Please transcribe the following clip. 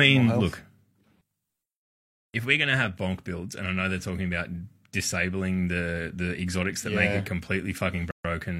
mean, look, if we're going to have bonk builds, and I know they're talking about disabling the the exotics that yeah. make it completely fucking broken